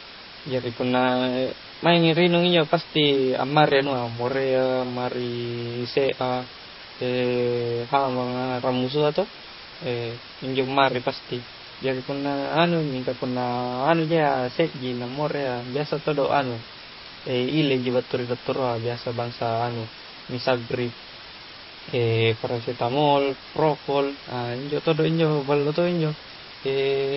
jari punna maingi ri injo pasti ammari i anua, more a, mari sek'a, hambang a, rammusu a toh injo ammari pasti, jari punna anui mingka punna anuja iya sek'ji na more ia biasa todo anu ileji battu ri dottoroa biasa bangsa anu misagrib, parasetamol prokold, injo todo injo balo to injo,